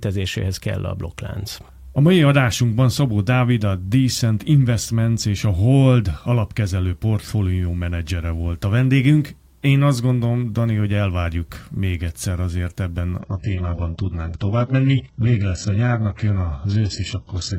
létezéséhez kell a blokklánc. A mai adásunkban Szabó Dávid a Decent Investments és a Hold alapkezelő portfólió menedzsere volt a vendégünk. Én azt gondolom, Dani, hogy elvárjuk még egyszer azért ebben a témában tudnánk tovább menni. Vég lesz a nyárnak, jön az ősz, és akkor